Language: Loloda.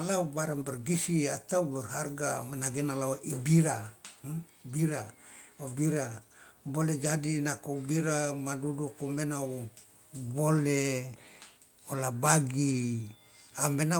la o barang bergizi atau berharga mena gena la o ibira bira o bira bole jadi nako bira maduduku mena o bole o labagi a maena